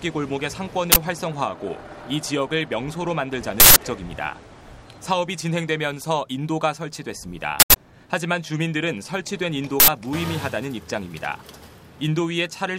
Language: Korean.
골목의 상권을 활성화하고 이 지역을 명소로 만들자는 목적입니다. 사업이 진행되면서 인도가 설치됐습니다. 하지만 주민들은 설치된 인도가 무의미하다는 입장입니다. 인도 위에 차를